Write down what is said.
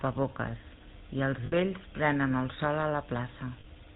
tapaboques, i els vells prenen el sol a la plaça.